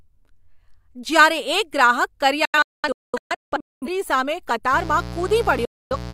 જ્યારે એક ગ્રાહક કરિયાણાની દુકાન પર મારી સામે કતારમાં કૂદી પડ્યો